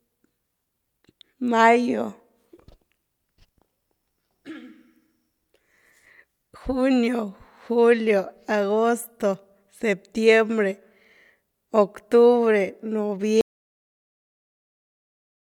mayo, junio, julio, agosto, septiembre, octubre, noviembre,